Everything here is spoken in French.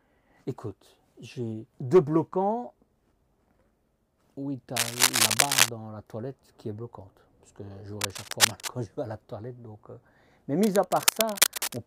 Écoute, j'ai deux bloquants. Oui, tu a la barre dans la toilette qui est bloquante. Parce que j'aurai chaque fois mal quand je vais à la toilette. Donc, Mais mis à part ça, on ne